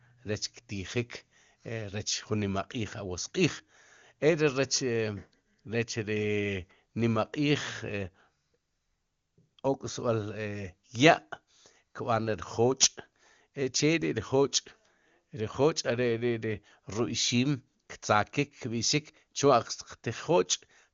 rech ktijik rech ju nima q'iij awoosq'iij ek'ri rech e rech ri nimaq'iij e ok'b'al e ya' kb'aan re ri jooch' cheri ri'ri jooch'ri jooch'are ri ri ru ixiim ktzakiik kb'ixik chwa'q xtiq tiij jooch'